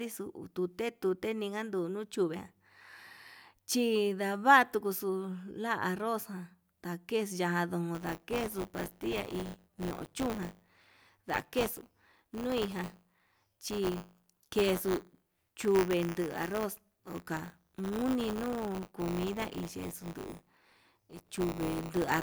kadixu tute tute nikandunu chuve cilavatuxu la arroz ján ndakexu yandon ndakexu pastilla hi ndo chunjan, ndakexu nuiján chikexu chuvendu arroz oka uni nuu comida iyexuu nduu chuven nduu